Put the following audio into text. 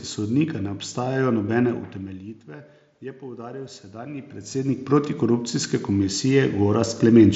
sodnika ne obstajajo nobene utemeljitve, je poudaril sedanji predsednik protikorupcijske komisije Gorazd Klemenčič.